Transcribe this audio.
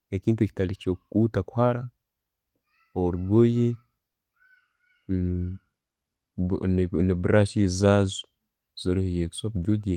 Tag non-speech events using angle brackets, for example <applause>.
ekintu ekitali kyo'kukuta kuhara nka orugoye <hesitation> ne'brushes zaazo, e'kusobora kugyogya